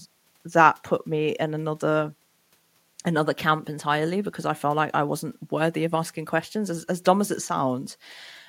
that put me in another another camp entirely because I felt like I wasn't worthy of asking questions. As, as dumb as it sounds,